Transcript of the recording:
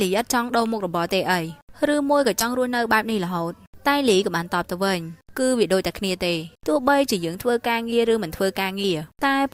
លីអត់ចង់ដូរមុខរបរទេអីឬមួយក៏ង់រស់នៅបែបនេះរហូតតៃលីក៏បានតបទៅវិញគឺវាដូចតែគ្នាទេទោះបីជាយើងធ្វើការងារឬមិនធ្វើការងារតែព